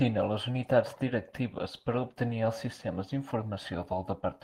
Coordina les unitats directives per obtenir els sistemes d'informació del